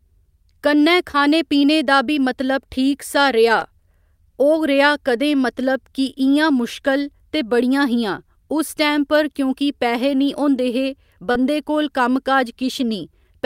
कन्नै खाने पीने दा बी मतलब ठीक सा रेहा ओह् रेहा कदें मतलब कि इयां मुश्कल ते बड़ियां हियां उस टैम पर क्योंकि पैहे निं होंदे हे बंदे कोल कम्म काज किश निं